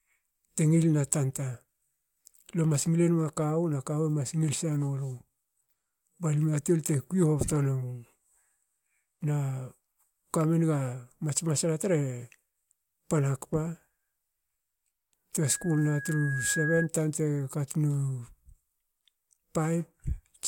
te ngilna tanta. Lomas ngil enma kawu na kawu mas ngil senulu balimua tol te kui hobto nomu. Na kamenga mats masla tar i pan hakpa. tue skul na tru seven tnata kotnu five. ats